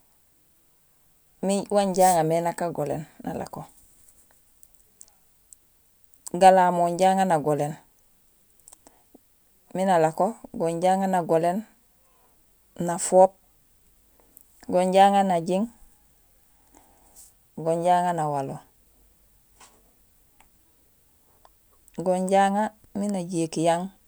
ming, wanja aŋarmé nak agoléén nalako. Galaamo inja aŋaar nagoléén miin alako, gon inja aŋaar nagoléén nafoop, gon inja aŋaar najiiŋ, gon inja aŋaar nawalo, gon inja aŋaar miin ajéék yang